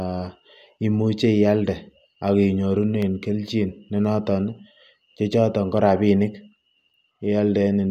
imuche ialde ak inyorunen kelchin nenoton chechoton ko rabinik, ialde en